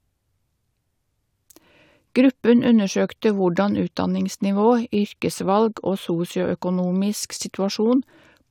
Gruppen undersøkte hvordan utdanningsnivå, yrkesvalg og sosioøkonomisk situasjon